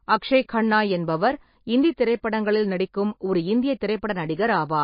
அக்ஷய் கன்னா என்பவர் இந்தித் திரைப்படங்களில் நடிக்கும் ஒரு இந்தியத் திரைப்பட நடிகர் ஆவார்.